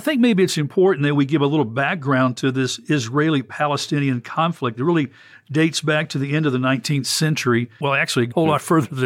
think maybe it's important that we give a little background to this Israeli Palestinian conflict. It really dates back to the end of the 19th century. Well, actually, a whole lot further than